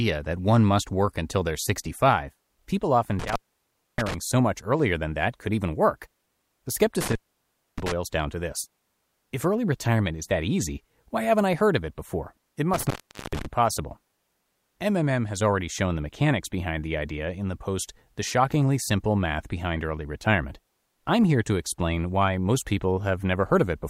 that one must work until they're 65, people often so much earlier than that could even work. The skepticism boils down to this If early retirement is that easy, why haven't I heard of it before? It must possible. MMM has already shown the mechanics behind the idea in the post The Shockingly Simple Math Behind Early Retirement. I'm here to explain why most people have never heard of it